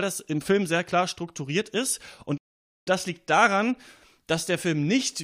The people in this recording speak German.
das im Film sehr klar strukturiert ist. Und das liegt daran, dass der Film nicht